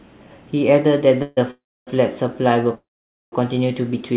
he added that the flat supply will continue to be tweaked